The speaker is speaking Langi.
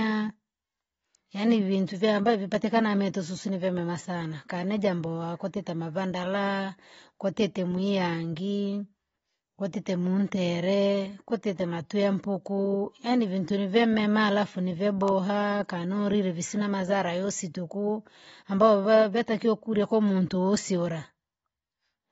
yaani vindi ambavyo hupatikana metu susu umemea sana. Kana jambo, kwatete mwiyange, kwatete muutere, mpuku, yaani vindi vyamema halafu nivyaboha. Kanu vivina mazala yosituku. Yatakiwa kulya kwumuntu usiola.